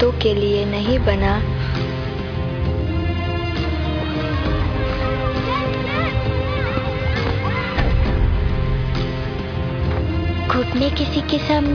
के लिए नहीं बना घुटने किसी के सामने